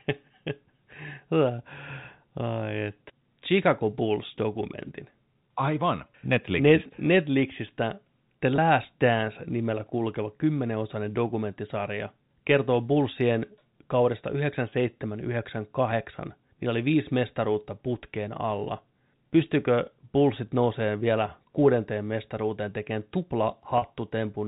Ai että. Chicago Bulls-dokumentin. Aivan, Netflixistä. Net- Netflixistä The Last Dance nimellä kulkeva kymmenenosainen dokumenttisarja kertoo Bullsien kaudesta 97-98. Niillä oli viisi mestaruutta putkeen alla. Pystykö Bullsit nouseen vielä kuudenteen mestaruuteen tekemään tupla hattutempun